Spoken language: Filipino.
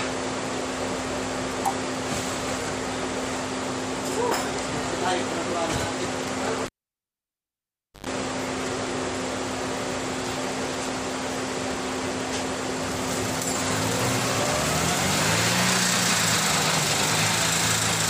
ano ba natin?